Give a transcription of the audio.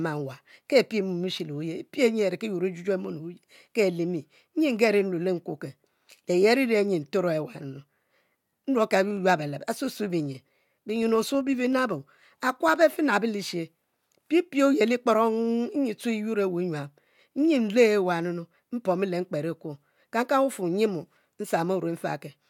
apie mom e'she le wuye e'pie nyi e'ariki yur e juju e mom le wuye ke ale mi, nyi ngeli nluelo nkuke le yi ari rie nyi nture e'wa nruoke ayuyuab beleb, asukue binyin, binyin osuo bibi nabo akuab afinabo lishs, pipie oyeh kporong yi tue e'yud e'weh nyuam, nyi nle w'wa nunu mpomo le mkpero e'kuo kankang befuor nyimi nsamo orue mfake